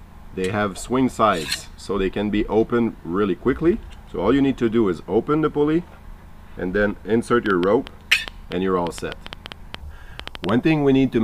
they have swing sides so they can be opened really quickly so all you need to do is open the pulley and then insert your rope and you're all set. One thing we need to